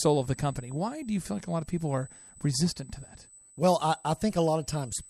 soul of the company. Why do you feel like a lot of people are resistant to that? Well, I, I think a lot of times